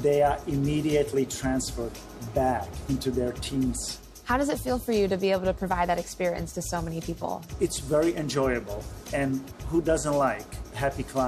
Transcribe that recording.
they are immediately transferred back into their teams. How does it feel for you to be able to provide that experience to so many people? It's very enjoyable, and who doesn't like happy